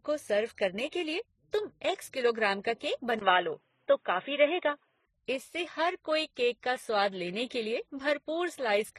को सर्व करने के लिए, तुम एक्स किलोग्राम का केक बनवा लो तो काफी रहेगा। इससे हर कोई केक का स्वाद लेने के लिए भरपूर स्लाइस का